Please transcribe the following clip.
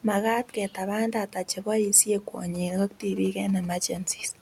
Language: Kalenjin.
Makaat ketaban data cheboisie kwonyik ak tibiik eng emergencies